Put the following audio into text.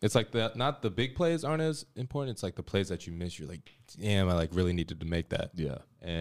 it's like the not the big plays aren't as important. It's like the plays that you miss. You're like, damn, I like really needed to make that. Yeah.